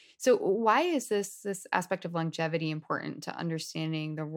So, why is this this aspect of longevity important to understanding the